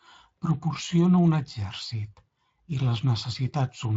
proporciona un exèrcit i les necessitats d'un